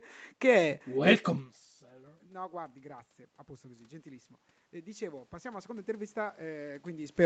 che è... Welcome, seller. No, guardi, grazie. A posto così, gentilissimo. Eh, dicevo, passiamo alla seconda intervista, eh, quindi spero che in